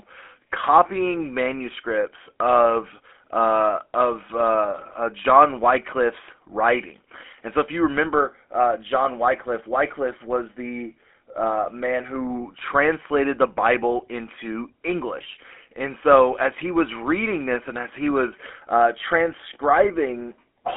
copying manuscripts of. Uh, of uh, uh, John Wycliffe's writing, and so if you remember uh, John Wycliffe, Wycliffe was the uh, man who translated the Bible into English. And so, as he was reading this and as he was uh, transcribing